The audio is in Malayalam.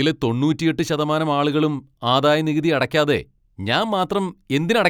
തൊണ്ണൂറ്റിയെട്ട് ശതമാനം ആളുകളും ആദായനികുതി അടയ്ക്കാതെ ഞാൻ മാത്രം എന്തിന്